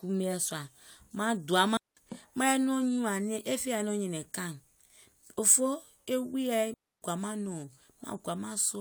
kui mieɛ̀ sùà. Maŋ doa màŋ maŋ yɛi nɔŋ nyùàŋ nɛ̀ŋ e fè yɛi nɔŋ nyɛ̀nɛ̀ŋ kàìŋ, O foo e wùìyèɛ, gɔ̀àà maŋ nɔ̀ŋ, maŋ gɔ̀àà maŋ